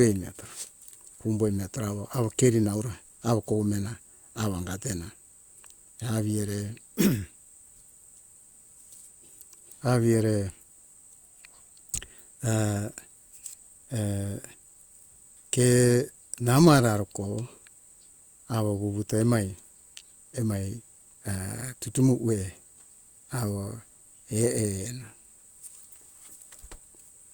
meatora umboi meatora awo awo keri naura awo kou nihena awo angatena avi ere avi ere ke namo araroko awo wuwu temai emai tumu uwe awo ehena